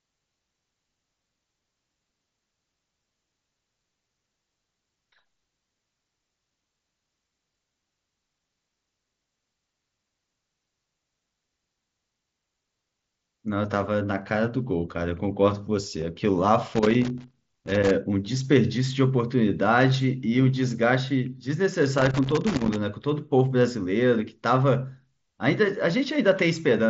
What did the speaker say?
Não, eu tava na cara do gol, cara. Eu concordo com você. Aquilo lá foi. é, um desperdício de oportunidade e o desgaste desnecessário com todo mundo, né? Com todo o povo brasileiro que tava ainda, a gente ainda tem esperança,